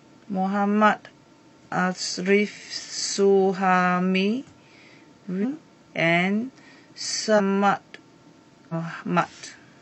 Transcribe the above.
Mohammad Arif Suhaimi Seng and Syed Mohamed Ahmed